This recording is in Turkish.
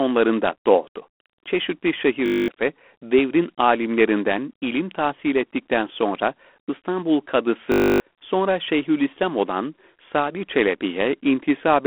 sonlarında doğdu çeşitli şehirlerde devrin alimlerinden ilim tahsil ettikten sonra İstanbul Kadısı, sonra Şeyhülislam olan Sadi Çelebi'ye intisap